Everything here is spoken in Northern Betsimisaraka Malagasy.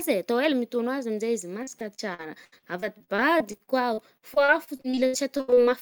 azy e, atô ela mitogno azy de aminje izy masaka tsara, avadibadiky koao, fô afo oh, mila tsy atao mafy